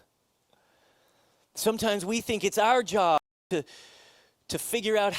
Sometimes we think it's our job to, to figure out